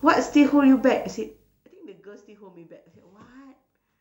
what still hold you back I said I think the girl still hold me back I said what